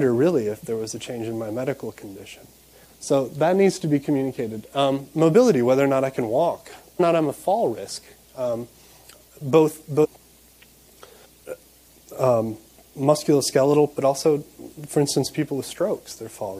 really if there was a change in my medical condition. So that needs to be communicated. Um, mobility, whether or not I can walk, not I'm a fall risk, um, both, both uh um, musculoskeletal but also, for instance, people with strokes, they're fall